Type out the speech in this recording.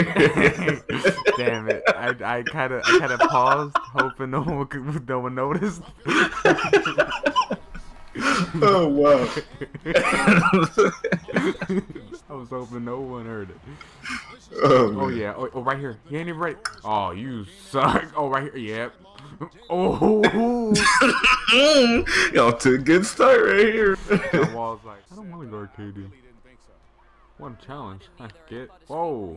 Damn it! I kind of kind of paused, hoping no one could, no one noticed. oh wow! I was hoping no one heard it. Oh, oh yeah. Oh, oh, right here. You ain't even ready. Oh, you suck. Oh, right here. Yep. Yeah. Oh. Y'all took a good start right here. I was like, I don't want to go arcade. One challenge. I get. Whoa.